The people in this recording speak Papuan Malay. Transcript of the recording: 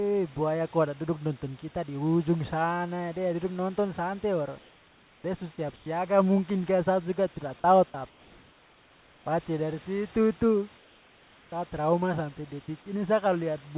buaya ko ada duduk nonton kita di ujung sana eh. Da ada duduk nonton sante baru da su siap siaga mungkin ka, sa juga tidak tahu, tapi pace dari situ tu sa trauma sampai detik ini. Sa kalau lihat